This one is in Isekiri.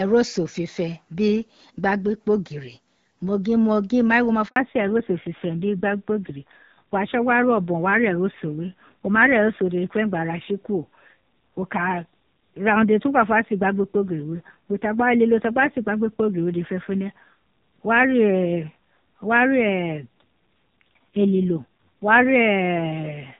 eroso fifen biri gbagbikpogiri mogin mo gin mai wo wa fa se eroso fifen biri gbagbigbogiri wo wa tso gua re obon wo wa ra eroso we, wo ma ra eroso dede fenefene gn tse kuro wo ka, ra urun dede ti wo gba fe se igbagbikpen giri we elilo ta gba se igbagbikpoyin we dede fenefene wo wa ro elilo, wara